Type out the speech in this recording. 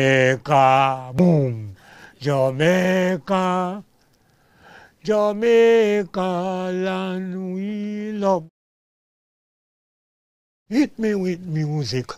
me boom. Jamaica, Jamaica land we love. Hit me with music,